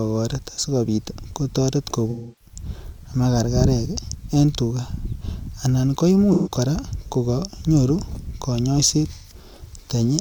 kogoret asikopit kotoret kobos makarkarek en tuga anan koimuch koraa ko konyoru konyoiset tenyi